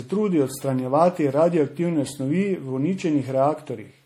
trudi odstranjevati radioaktivne snovi v uničenih reaktorjih.